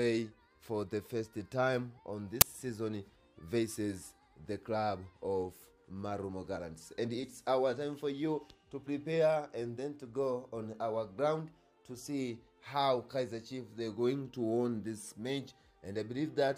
play for the first time on this season versus the club of Marumo Gallants. And it's our time for you to prepare and then to go on our ground to see how Kaiser Chiefs they're going to win this match. And I believe that